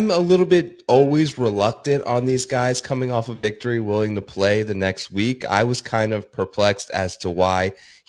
a little bit always reluctant on these guys coming off a victory, willing to play the next week. I was kind of perplexed as to why